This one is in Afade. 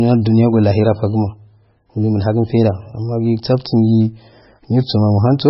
duniya go lahira fagu mulharun feida amma usaftingi nyirsoma muk hausa